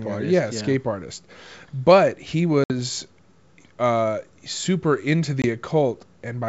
artist, yeah, yeah, escape artist. But he was uh, super into the occult, and by